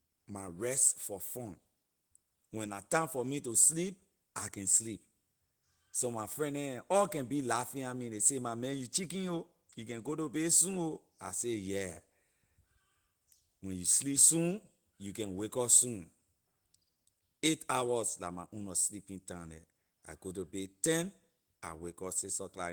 my rest for fun when la time for me to sleep I can sleep some my friend neh and all can be laughing at me ley say my man you chicken oh you can go to bay soon oh I say yeah when you sleep soon you can wake up soon eight hours la my own nor sleeping time there I go to bay ten I wake up six o’clock